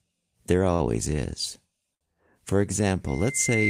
there always is. For example, let's say you are a